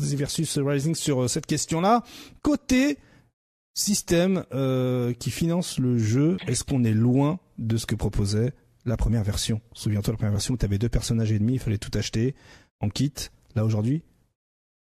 Fantasy versus Rising sur euh, cette question-là. Côté système qui finance le jeu, est-ce qu'on est loin de ce que proposait la première version Souviens-toi, la première version où tu avais deux personnages et demi, il fallait tout acheter en kit. Là aujourd'hui,